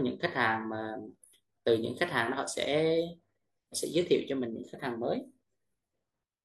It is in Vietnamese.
những khách hàng mà từ những khách hàng đó họ sẽ sẽ giới thiệu cho mình những khách hàng mới